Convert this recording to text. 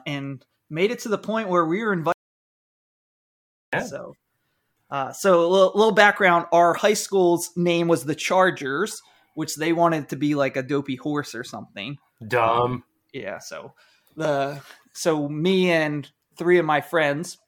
and made it to the point where we were invited Yeah. So, uh, so a little, little background our high school's name was the Chargers, which they wanted to be like a dopey horse or something. Dumb. Um, yeah. So the so me and three of my friends,